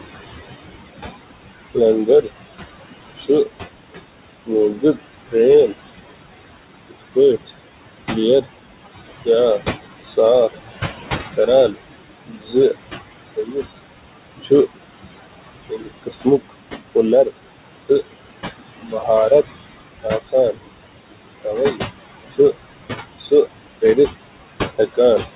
Plunger handle مضبوطی سۭتۍ رٹنٕچ ضروٗرت تہٕ پلنجر نالہٕ پٮ۪ٹھ دوٗر کڑنہٕ برٛونٛہہ چھُ پلنجر پنٛدہہ پٮ۪ٹھ وُہُہ لَٹہِ ہوٚر تہٕ بۄن پمپ کرنٕچ ضروٗرت۔